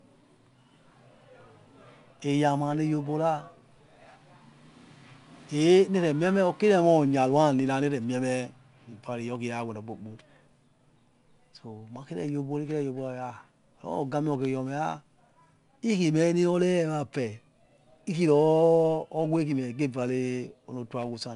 eyama newo obora neremie meh okire emo onyara nira neremje meh ikare iyo khira weno okpupu si makhere. Ikhere yor obora ogame okheyome ha hekhime nirore wafe ikhiro are khimegevare onoto hausana